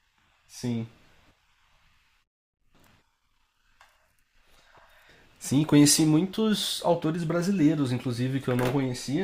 Sim. Sim, conheci muitos autores brasileiros, inclusive, que eu não conhecia.